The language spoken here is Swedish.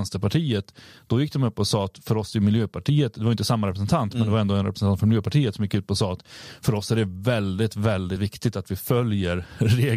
Vänsterpartiet, då gick de upp och sa att för oss i Miljöpartiet, det var inte samma representant, mm. men det var ändå en representant från Miljöpartiet som gick ut och sa att för oss är det väldigt, väldigt viktigt att vi följer reglerna